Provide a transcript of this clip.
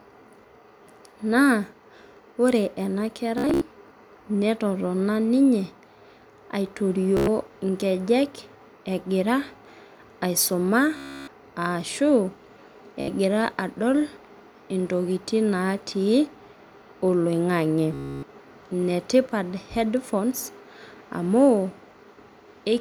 na ore enakerai netotona ninye aitotio nkejek egira aisuma ashu egira adol ntokitin natii oloingangi enetipat headohones amu